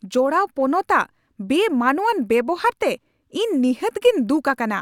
ᱡᱚᱲᱟᱣ ᱯᱚᱱᱚᱛ ᱟᱜ ᱵᱮᱼᱢᱟᱱᱚᱣᱟᱱ ᱵᱮᱣᱦᱟᱨ ᱛᱮ ᱤᱧ ᱱᱤᱦᱟᱹᱛ ᱜᱤᱧ ᱫᱩᱠ ᱟᱠᱟᱱᱟ ᱾